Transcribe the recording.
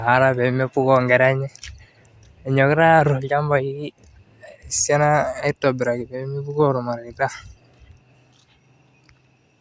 nakata pee mepukoo inkera enye. Enyokitai aatur ilchambai esiana nakata pee mepukoo ilmareita.